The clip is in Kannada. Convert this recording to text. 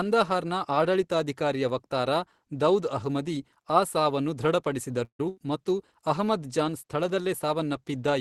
ಕಂದಹಾರ್ನ ಆಡಳಿತಾಧಿಕಾರಿಯ ವಕ್ತಾರ, ದೌದ್ ಅಹ್ಮದಿ, ಆ ಸಾವನ್ನು ದೃಢಪಡಿಸಿದರು ಮತ್ತು ಅಹ್ಮದ್ ಜಾನ್ ಸ್ಥಳದಲ್ಲೇ ಸಾವನ್ನಪ್ಪಿದ್ದ